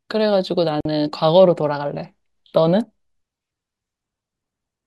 그래가지고 나는 과거로 돌아갈래. 너는?